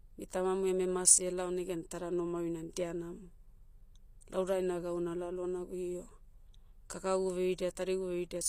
Mi tamami eme mase elao negan tada noho maurina dia namo. Lauda ena gau nalalo nag io, kakagu veridia tadigu veridia